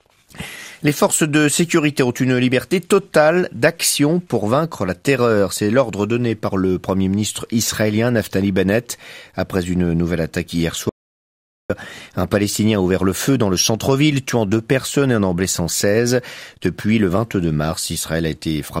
Les forces de sécurité ont une liberté totale d'action pour vaincre la terreur. C'est l'ordre donné par le Premier ministre israélien Naftali Bennett après une nouvelle attaque hier soir Un Palestinien a ouvert le feu dans le centre-ville, tuant deux personnes et en en blessant 16. Depuis le 22 mars, Israël a été frappé